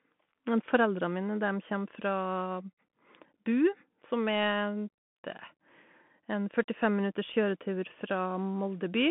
At foreldra mine, dem kjem fra Bud, som er en det en førtifem minutters kjøretur fra Molde by.